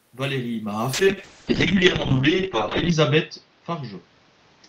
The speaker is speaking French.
Valerie Mahaffey est régulièrement doublée par Elizabeth Fargeot.